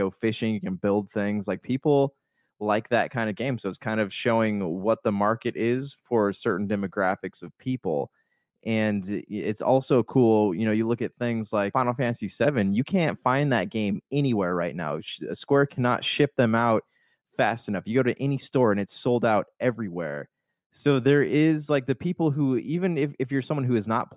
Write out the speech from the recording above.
go fishing, you can build things. Like people like that kind of game. So it's kind of showing what the market is for certain demographics of people. And it's also cool, you know, you look at things like Final Fantasy VII, you can't find that game anywhere right now. Square cannot ship them out fast enough. You go to any store and it's sold out everywhere so there is like the people who, even if, if you're someone who has not